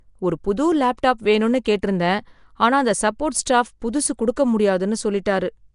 ஒரு புது லேப்டாப் வேணும்னு கேட்டிருந்தேன் ஆனா அந்த சப்போர்ட் ஸ்டாஃப் புதுசு கொடுக்க முடியாதுன்னு சொல்லிட்டாரு .